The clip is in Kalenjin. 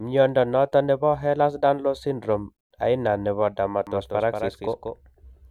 Mnyondo noton nebo Ehlers Danlos syndrome, aina nebo dermatosparaxis ko ?